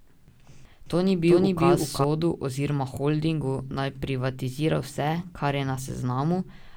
To ni bil ukaz Sodu oziroma holdingu, naj privatizira vse, kar je na seznamu,